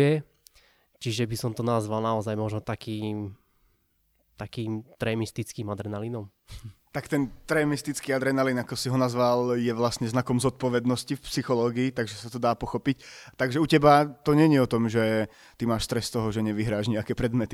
čiže by som to nazval naozaj možno takým takým tremistickým adrenalinom? Tak ten tremistický adrenalín, ako si ho nazval, je vlastne znakom zodpovednosti v psychológii, takže sa to dá pochopiť. Takže u teba to není o tom, že ty máš stres z toho, že nevyhráš nejaké predmety,